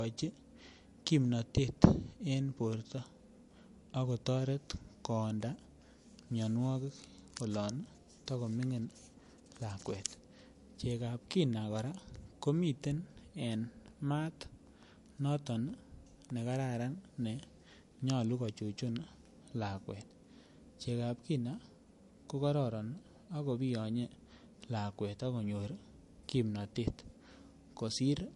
kimnatet en borto ak kotoret koonda mianwogik oloon tagomingin lakwet Chekab kina kora komiten en mat noton ne kararan ne nyolu ko chuchun lakwet Chekab ko kororon ak kobiyonye lakwet ak konyor kimnatet kosir